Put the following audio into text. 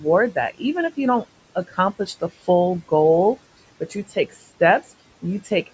toward that. Even if you don't accomplish the full goal, but you take steps, you take